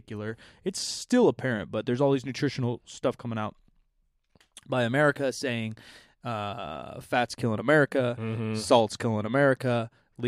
particular, it's still apparent. But there's all these nutritional stuff coming out by America saying uh, fat's killing America, mm-hmm. salt's killing America, leading